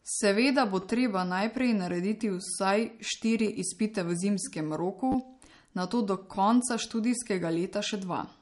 Seveda bo treba najprej narediti vsaj štiri izpite v zimskem roku, nato do konca študijskega leta še dva.